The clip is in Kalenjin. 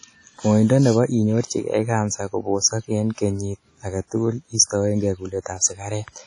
ngoindo nebo inyorjigei cancer kobosok en kenyot agetugul istoengei kulet ab sigaret